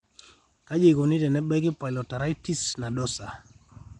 kaji eikoni tenebaki polyarteritis nadosa ?